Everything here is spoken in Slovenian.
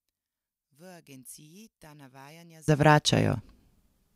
V agenciji ta navajanja zavračajo.